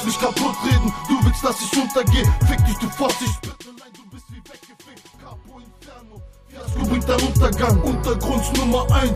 mich kaputt reden, du willst, dass ich untergehe Fick dich, du Fotz, ich bin Nein, du bist wie weggefickt Capo Inferno, Fiasco bringt der Untergang Untergrund Nummer 1,